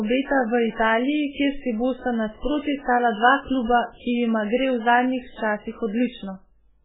obeta v Italiji, kjer si bosta nasproti stala dva kluba, ki jima gre v zadnjih časih odlično.